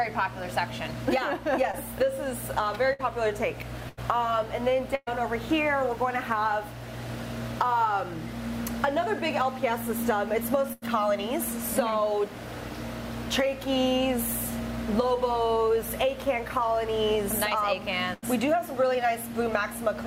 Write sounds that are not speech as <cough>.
popular section. yeah, <laughs> yes, this is a very popular to take. Um, and then down over here, we're going to have um, another big LPS system. It's mostly colonies, so mm -hmm. trachees, Lobos, Acan colonies. nice um, We do have some really nice blue maxima